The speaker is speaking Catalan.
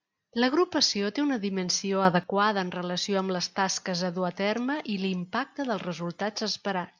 L'agrupació té una dimensió adequada en relació amb les tasques a dur a terme i l'impacte dels resultats esperats.